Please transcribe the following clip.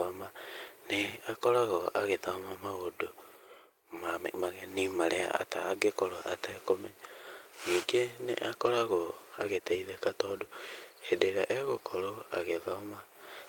nĩ akoragwo agĩthoma maũndũ mageni marĩa atangĩkorwo atekũmenya. Ningĩ nĩ akoragwo agĩteithĩka tondũ hĩndĩ ĩrĩa egũkorwo agĩthoma